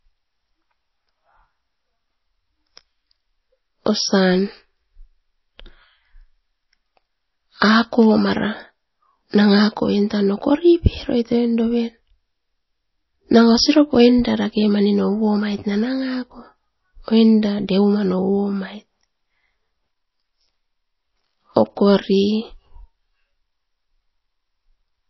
osian ako mara nangakoitan okoriperoit oin doven nanga osiroit ouoim doit nangako oinda deumanu ouomdoit okori,